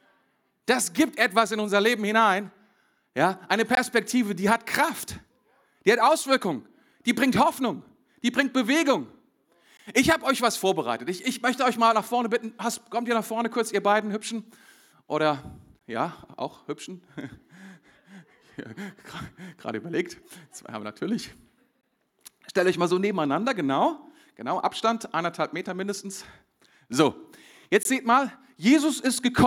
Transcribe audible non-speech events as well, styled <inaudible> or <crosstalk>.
Das gibt etwas in unser Leben hinein. Ja, eine Perspektive, die hat Kraft. Die hat Auswirkungen. Die bringt Hoffnung. Die bringt Bewegung. Ich habe euch was vorbereitet. Ich, ich, möchte euch mal nach vorne bitten. Hast, kommt ihr nach vorne kurz, ihr beiden Hübschen? Oder, ja, auch Hübschen? <laughs> <laughs> gerade überlegt. Zwei haben wir natürlich. Stellt euch mal so nebeneinander, genau. Genau, Abstand, anderthalb Meter mindestens. So, jetzt seht mal, Jesus ist gekommen